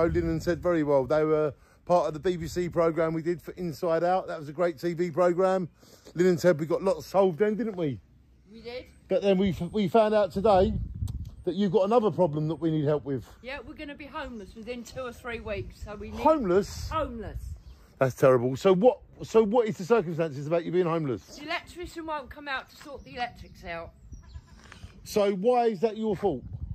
Lynn and Ted very well. They were part of the BBC programme we did for Inside Out. That was a great TV programme. Lynn and Ted we got lots solved then, didn't we? We did. But then we, we found out today that you've got another problem that we need help with. Yeah, we're going to be homeless within two or three weeks. So we homeless. Homeless. That's terrible. So what? So what is the circumstances about you being homeless? The electrician won't come out to sort the electrics out. So why is that your fault?